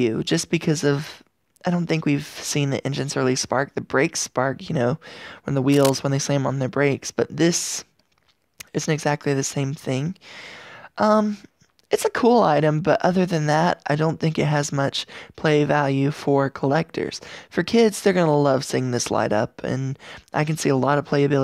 you, just because of I don't think we've seen the engines really spark. The brakes spark, you know, when the wheels when they slam on their brakes, but this isn't exactly the same thing. Um, it's a cool item, but other than that, I don't think it has much play value for collectors. For kids, they're going to love seeing this light up, and I can see a lot of playability